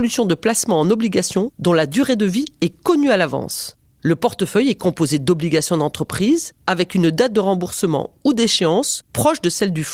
solution de placement en obligation dont la durée de vie est connue à l'avance. Le portefeuille est composé d'obligations d'entreprise avec une date de remboursement ou d'échéance proche de celle du